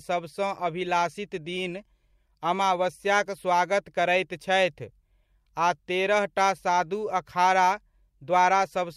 सबसँ अभिलाषित दिन अमावस्याक स्वागत करैत छथि, आ तेरहटा साधु अखाड़ा द्वारा सबसँ